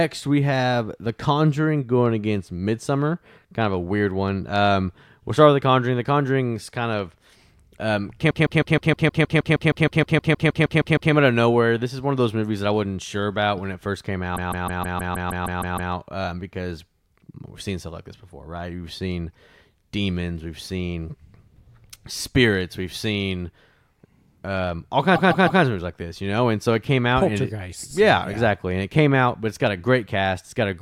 we have The Conjuring going against Midsommar. Kind of a weird one. Um, we'll start with The Conjuring. The Conjuring's kind of um, came out of nowhere. This is one of those movies that I wasn't sure about when it first came out um, because we've seen stuff like this before, right? We've seen demons, we've seen spirits, we've seen um, all kinds of movies like this, you know. And so it came out. Poltergeist. yeah, yeah, exactly. And it came out, but it's got a great cast. It's got a